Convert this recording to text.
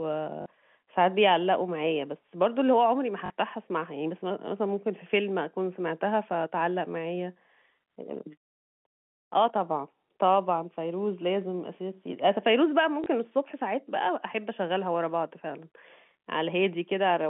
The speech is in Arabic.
آه، ساعات بيعلقوا معايا بس برضو اللي هو عمري ما هفتحها اسمعها يعني بس م- مثلا ممكن في فيلم أكون سمعتها فتعلق معايا اه طبعا طبعا فيروز لازم أساسي آه، فيروز بقى ممكن الصبح ساعات بقى أحب أشغلها ورا بعض فعلا على الهادي كده على